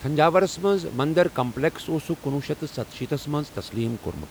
تھنجاورَس منٛز مندر کمپلیکس اوسُکھ کنۄہ شیتھ ستَشیِتَس منٛز تسلیٖم کوٚرمُت۔